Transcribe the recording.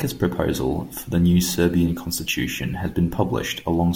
proposal for the new Serbian constitution has been published alongside